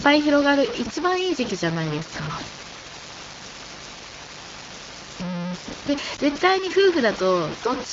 ぱい広がる一番いい時期じゃないですか。うん。で、絶対に夫婦だと、どっち